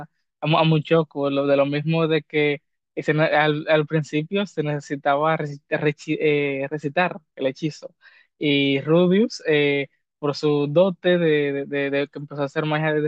a, Mo- a Muchoco, lo de lo mismo de que se ne- al, al principio se necesitaba recitar, recitar el hechizo. Y Rubius, eh, por su dote de, de- de- de que empezó a hacer magia desde,